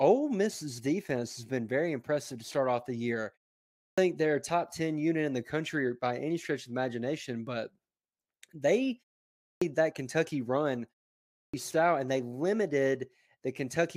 Ole Miss's defense has been very impressive to start off the year. think they're a top 10 unit in the country by any stretch of imagination, but they played that Kentucky run stout and they limited the Kentucky